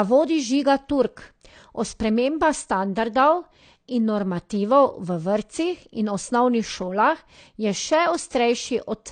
vodi Žiga Turk, o spremembah standardov in normativov v vrtcih in osnovnih šolah, je še ostrejši od